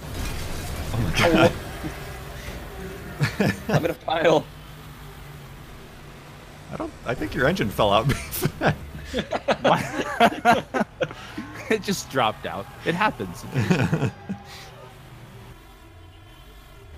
oh my god. I'm in a pile. I don't. I think your engine fell out. it just dropped out. It happens.